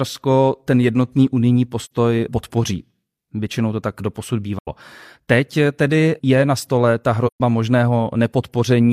Maďarsko ten jednotný unijní postoj podpoří. Většinou to tak doposud bývalo. Teď tedy je na stole ta hrozba možného nepodpoření,